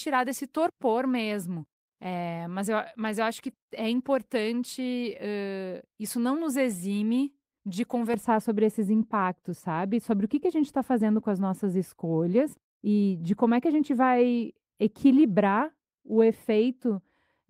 tirar desse torpor mesmo. É, mas, eu, mas eu acho que é importante, uh, isso não nos exime de conversar sobre esses impactos, sabe? Sobre o que, que a gente está fazendo com as nossas escolhas e de como é que a gente vai equilibrar o efeito de um